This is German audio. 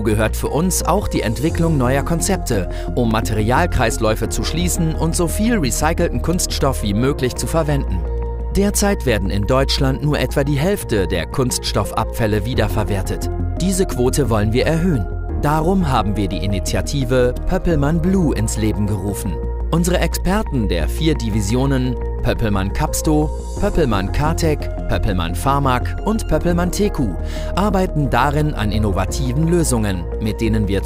gehört für uns auch die Entwicklung neuer Konzepte, um Materialkreisläufe zu schließen und so viel recycelten Kunststoff wie möglich zu verwenden. Derzeit werden in Deutschland nur etwa die Hälfte der Kunststoffabfälle wiederverwertet. Diese Quote wollen wir erhöhen. Darum haben wir die Initiative Pöppelmann Blue ins Leben gerufen. Unsere Experten der vier Divisionen Pöppelmann Capsto, Pöppelmann Kartek, Pöppelmann Pharmak und Pöppelmann Teku arbeiten darin an innovativen Lösungen, mit denen wir